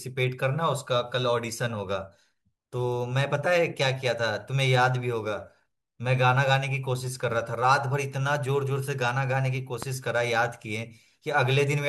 participate करना उसका कल ऑडिशन होगा तो मैं पता है क्या किया था तुम्हें याद भी होगा मैं गाना गाने की कोशिश कर रहा था रात भर इतना जोर जोर से गाना गाने की कोशिश करा याद किए कि अगले दिन